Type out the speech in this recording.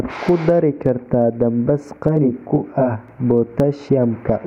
ku dari kartaa dambas qani ku ah potassium-ka